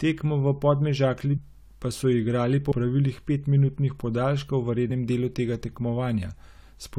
Tekmo v Podmežakli pa so igrali po pravilih petminutnih podaljškov v rednem delu tega tekmovanja, s po